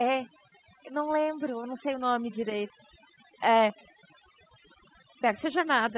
é, não lembro, eu não sei o nome direito. Deve ser Jornada.